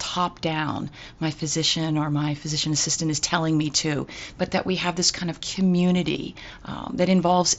top down, my physician or my physician assistant is telling me to, but that we have this kind of community um, that involves